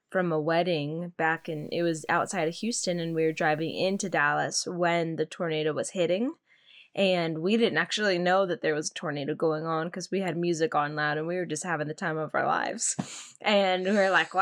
from a wedding back in it was outside of Houston and we were driving into Dallas when the tornado was hitting and we didn't actually know that there was a tornado going on because we had music on loud and we were just having the time of our lives and we are like